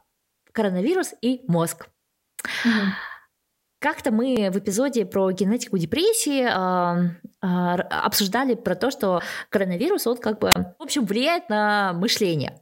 коронавирус и мозг. Как-то мы в эпизоде про генетику депрессии э, э, обсуждали про то, что коронавирус, он как бы, в общем, влияет на мышление.